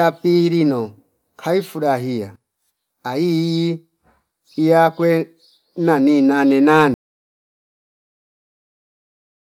pilino kaifulahia ayii iyakwe inani nane- nane